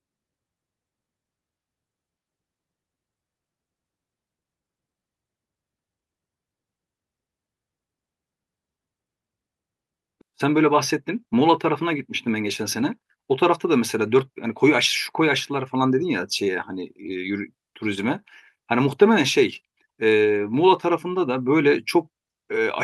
Sen böyle bahsettin. Muğla tarafına gitmiştim ben geçen sene. O tarafta da mesela dört hani koyu aş şu koyu aşılar falan dedin ya şeye hani e, yürü- turizme. Hani muhtemelen şey e, Muğla tarafında da böyle çok e,